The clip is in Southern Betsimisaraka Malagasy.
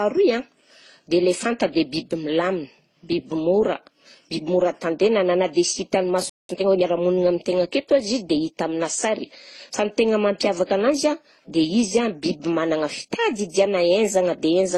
an: ny elefanta de biby milamina, biby mora, biby mora tandenana na dia sy hitan'ny mason-tegna hoe miara-monina amin-tegna aketo aza izy de hita amina sary fa ny tegna mampiavaka ananjy an dia izy an biby magnana fitadidiàna henzagna dia henzagna